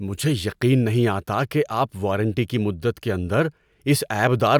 مجھے یقین نہیں آتا کہ آپ وارنٹی کی مدت کے اندر اس عیب دار